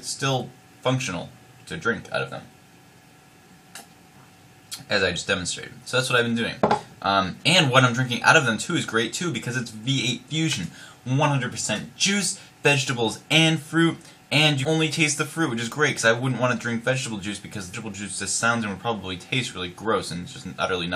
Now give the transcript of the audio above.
still functional to drink out of them as I just demonstrated. So that's what I've been doing. Um, and what I'm drinking out of them too is great too because it's V8 Fusion. 100% juice, vegetables, and fruit. And you only taste the fruit, which is great because I wouldn't want to drink vegetable juice because vegetable juice just sounds and would probably taste really gross and it's just utterly not